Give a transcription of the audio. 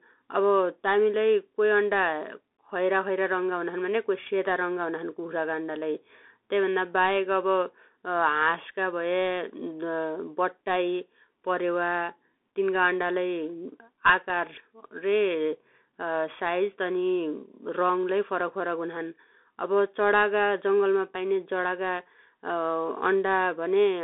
। अब तामी लै कोइ अण्डा खैरा खैरा र‌ंगा हुनाछन् भन्या कोइ सेता रंगा हुनाछन् कुखुणागा अण्डालै । तैभन्ना बाहेक अब हाँसगा भया बट्टाइ परेवा तिनगा अण्डा लै आकार रे साइज तनि र‌गलै फरकफरक हुनाछन् । अब चणागा जंगलमा पाइन्या चणागा अण्डा भने